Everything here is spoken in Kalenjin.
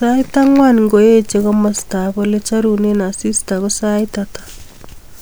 Sait angwan ngoeche komostab olecharunen asista ko sait ata